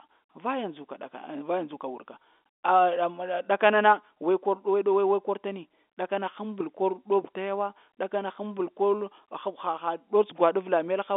vaya ndzuka ɗakam vaya ndzuka wurka a'aha ma dakana na, we kor, we ɗow, we kor tani ɗakana həm bel kor ɗob ta ya wa ɗaka kana limbel kol heha-ha ɗots gwaɗ avla melha